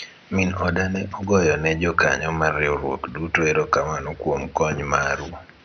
min oda ne ogoyo ne jokanyo mar riwruok duto erokamano kuom kony maru